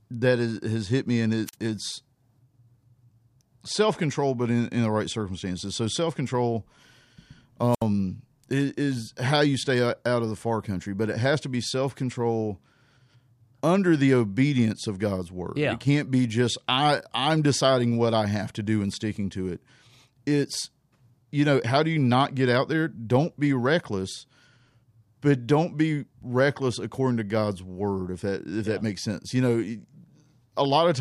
that is, has hit me, and it, it's self control, but in, in the right circumstances. So self control. Um, is, how you stay out of the far country, but it has to be self control under the obedience of God's word. Yeah. It can't be just I I'm deciding what I have to do and sticking to it. It's you know, how do you not get out there? Don't be reckless, but don't be reckless according to God's word if that if yeah. that makes sense. You know, a lot of